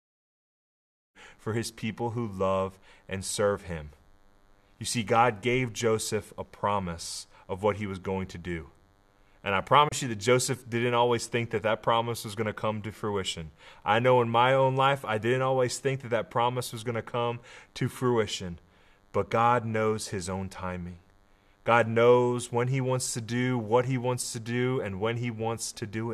to continue to do for his people who love and serve him. You see, God gave Joseph a promise of what he was going to do. And I promise you that Joseph didn't always think that that promise was going to come to fruition. I know in my own life, I didn't always think that that promise was going to come to fruition. But God knows His own timing. God knows when He wants to do what He wants to do and when He wants to do